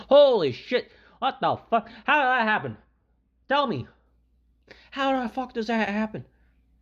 Holy shit! What the fuck? How did that happen? Tell me. How the fuck does that happen?